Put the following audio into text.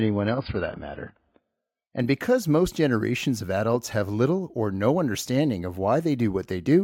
anyone else for that matter. And because most generations of adults have little or no understanding of why they do what they do,